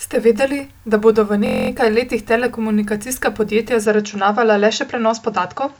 Ste vedeli, da bodo v nekaj letih telekomunikacijska podjetja zaračunavala le še prenos podatkov?